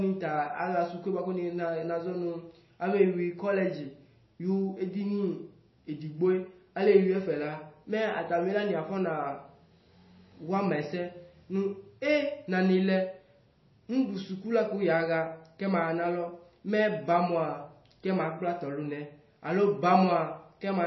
tala axa sukue buaku nina nazɔnu alewi kɔlɛdzi yu edini edigboe alewi ɛfɛla mɛ atamilani afɔna wama ɛsɛ nue nanɩlɛ nudu suku laku yaxa kema nalɔ, mɛ bʋ mʋa ke ma kplatʋlʋlɛ alo bʋ mʋa ke ma